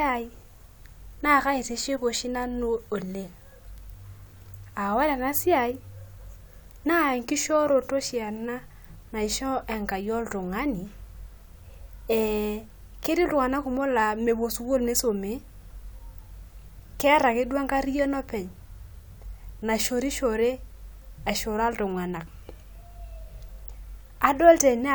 siai naa kaitiship oshi nanu oleng' aa ore ena siai naa enkishooroto oshi naisho enkai oltung'ani , ketii iltung'anak kumok laa mepuo sukul misumi keeta akeduu enkariyiano openy naishorishore, aishora iltung'anak adoolta ene